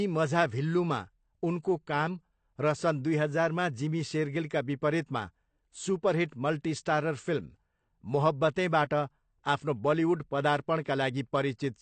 मझाभिल्लूमा उनको काम र सन् दुई हजारमा जिमी सेरगिलका विपरीतमा सुपरहिट मल्टीस्टारर फिल्म मोहब्बतेंबाट आफ्नो बलिउड पदार्पणका लागि परिचित